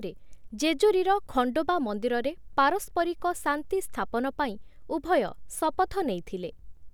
ଜେଜୁରୀର ଖଣ୍ଡୋବା ମନ୍ଦିରରେ ପାରସ୍ପରିକ ଶାନ୍ତି ସ୍ଥାପନପାଇଁ ଉଭୟ ଶପଥ ନେଇଥିଲେ ।